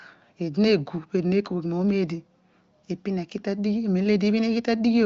eedio negu peedi nekobhogi moomeedi epin eki tadighi ibhin ighi ta dighi